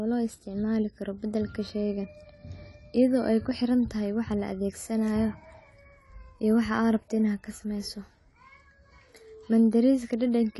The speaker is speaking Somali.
oo loo isticmaali karo bedelka shaygan iyado ay ku xirantahay waxa la adegsanayo iyo waxaa aa rabto inaa kasameyso mandareska dadankiisa